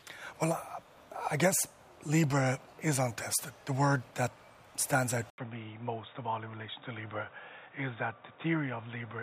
Well, I guess Libra is untested. The word that stands out for me most of all in relation to Libra is that the theory of Libra